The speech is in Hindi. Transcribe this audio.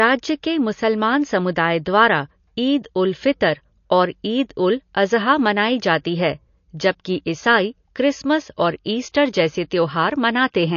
राज्य के मुसलमान समुदाय द्वारा ईद उल फ़ितर और ईद उल अज़हा मनाई जाती है, जबकि ईसाई क्रिसमस और ईस्टर जैसे त्यौहार मनाते